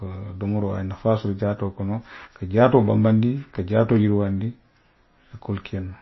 domoroo a ye nafaa soto jaatoo kono, a ka jaatoo banbanndi, a ka moo jaatoo yiriwaandi, a ka wo le ke noo